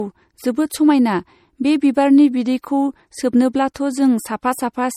जोबोद समायना बे बिबारनि बिदैखौ सोबनोब्लाथ जों साफा साफा